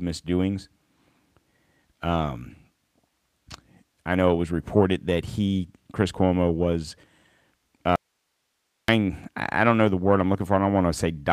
misdoings. Um, I know it was reported that he Chris Cuomo was trying. I don't know the word I'm looking for. I don't want to say